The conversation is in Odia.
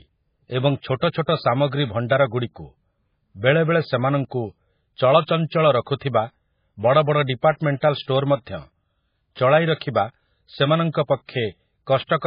ଏବଂ ଛୋଟ ଛୋଟ ସାମଗ୍ରୀ ଭଣ୍ଡାରଗୁଡ଼ିକୁ, ବେଳେବେଳେ ସେମାନଙ୍କୁ ଚଳଚଞ୍ଚଳ ରଖୁଥିବା ବଡ଼ ବଡ଼ ଡିପାର୍ଟମେଣ୍ଟାଲ୍ ଷ୍ଟୋର୍‌ ମଧ୍ୟ, ଚଳାଇ ରଖିବା ସେମାନଙ୍କ ପକ୍ଷେ କଷ୍ଟକର